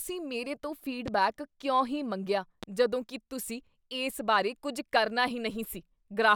ਤੁਸੀਂ ਮੇਰੇ ਤੋਂ ਫੀਡਬੈਕ ਕਿਉਂ ਹੀ ਮੰਗਿਆ ਜਦੋਂ ਕੀ ਤੁਸੀਂ ਇਸ ਬਾਰੇ ਕੁੱਝ ਕਰਨਾ ਹੀ ਨਹੀਂ ਸੀ? ਗ੍ਰਾਹਕ